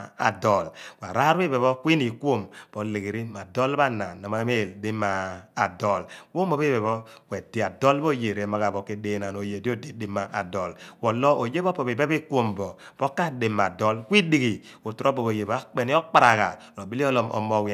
adool araal pho iphen pho kuina ikuuom po legheri mo adool pho ana nama meel di ma adool. Omophi phen pho kuedi adool pho oye re maghaa bo ko deenaan oye di odi dima adool oye pho opo pho phen pho ekuunibo po kaadima adol kuidighi ku tro bo oye pho akpe ni okparagha robele oloom oomoogh weh